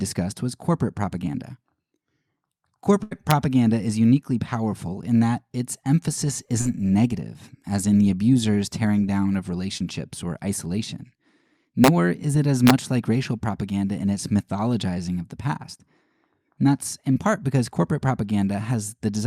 discussed was corporate propaganda, Corporate propaganda is uniquely powerful in that its emphasis isn't negative, as in the abuser's tearing down of relationships or isolation, nor is it as much like racial propaganda in its mythologizing of the past. And that's in part because corporate propaganda has the